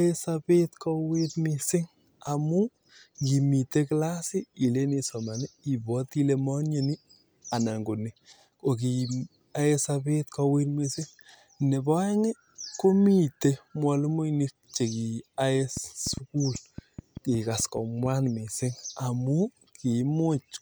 sabet kouwit missing neboo somong